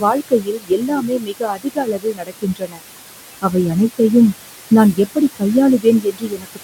வாழ்க்கையில் எல்லாமே மிக அதிக அளவில் நடக்கின்றன. அவை அனைத்தையும் நான் எப்படிக் கையாளுவேன் என்று எனக்குத்